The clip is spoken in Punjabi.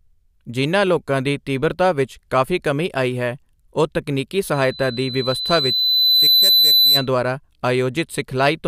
ਜਿਨ੍ਹਾਂ ਲੋਕਾਂ ਦੀ ਤੀਬਰਤਾ ਵਿੱਚ ਕਾਫ਼ੀ ਕਮੀ ਆਈ ਹੈ, ਉਹ ਤਕਨੀਕੀ ਸਹਾਇਤਾ ਦੀ ਵਿਵਸਥਾ ਵਿੱਚ ਸਿੱਖਿਅਤ ਵਿਅਕਤੀਆਂ ਦੁਆਰਾ ਆਯੋਜਿਤ ਸਿਖਲਾਈ